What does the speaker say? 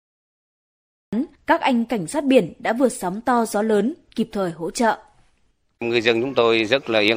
Đông. mắn, các anh cảnh sát biển đã vượt sóng to gió lớn, kịp thời hỗ trợ. Người dân chúng tôi rất là yên